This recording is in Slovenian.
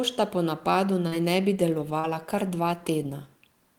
Pošta po napadu naj ne bi delovala kar dva tedna.